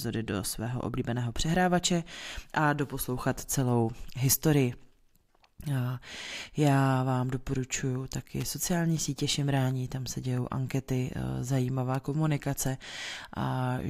do svého oblíbeného přehrávače a doposlouchat celou historii. Já vám doporučuji taky sociální sítě Šimrání, tam se dějou ankety, eh, zajímavá komunikace a